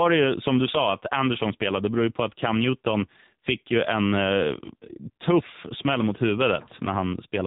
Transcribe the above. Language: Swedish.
var det ju, som du sa, att Anderson spelade, det beror ju på att Cam Newton fick ju en eh, tuff smäll mot huvudet när han spelade